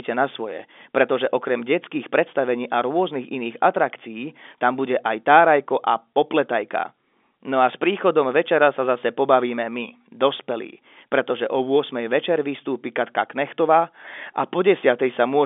na svoje, pretože okrem detských predstavení a rôznych iných atrakcií, tam bude aj tárajko a popletajka. No a s príchodom večera sa zase pobavíme my, dospelí, pretože o 8. večer vystúpi Katka Knechtová a po 10. sa môžeme